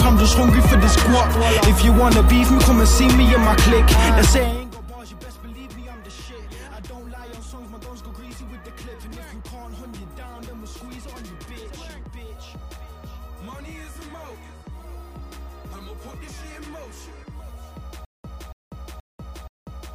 I'm just hungry for if you wanna beef me, come and see me in my clique. They say I ain't got bars, you best believe me, I'm the shit. I don't lie on songs, my guns go greasy with the clip. And if you can't hunt you down, then we'll squeeze on you, bitch. bitch. Money is a moat. I'ma put this shit in motion.